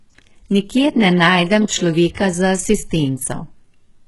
Nikjer ne najdem človeka za asistenco.